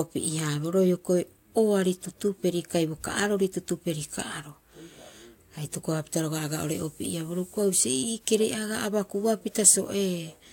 hokopi'ehaaboro hioko'i oari tutuperi kai bo ka'arori tutuperi ka'aro. A itokopapita aga ore'oopie- haaboroo i kere'aga abakuapita so'ee